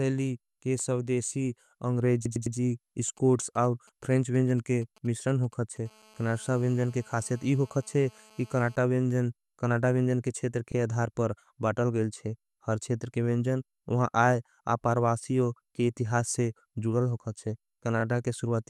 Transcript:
सेली के सवधेशी, अंग्रेजी, स्कोट्स और फ्रेंच वेंजन के मिश्रण होगा थे। कनाडा सावेंजन के खासियत इह होगा थे कि कनाडा वेंजन, कनाडा वेंजन के छेतर के अधार पर बातल गयल थे। हर छेतर के वेंजन वहाँ आई आपारवासियों के इतिहास से जुलल होगा थे। कनाडा के सुरुवाती